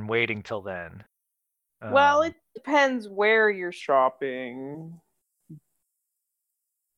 waiting till then. Well, um, it depends where you're shopping.